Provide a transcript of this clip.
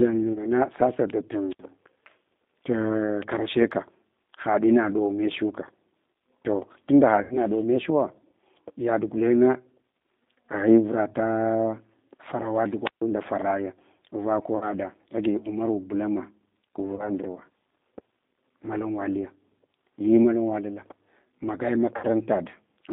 munyana sasadatun ta karshe ka ha ma ɗow mechuka. To tunda ha ina ɗow mechwa. Yaɗ gulengna a ghivurata tarawa gwadunda farraya, va kuraɗa, agi umary bulama guvura ndurwa mallan wahiya,